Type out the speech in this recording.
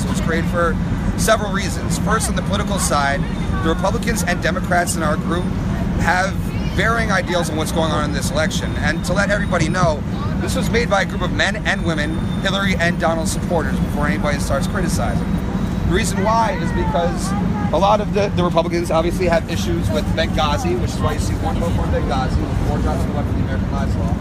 It was created for several reasons. First, on the political side, the Republicans and Democrats in our group have varying ideals on what's going on in this election. And to let everybody know, this was made by a group of men and women, Hillary and Donald supporters, before anybody starts criticizing. The reason why is because a lot of the, the Republicans obviously have issues with Benghazi, which is why you see one vote for Benghazi, four drops of the American lives